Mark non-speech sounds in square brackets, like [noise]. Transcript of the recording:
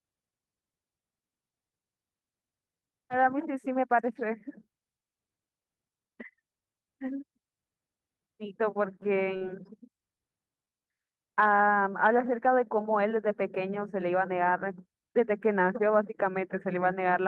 Para mí sí, sí me parece [laughs] bonito porque ah, habla acerca de cómo él desde pequeño se le iba a negar, desde que nació básicamente se le iba a negar la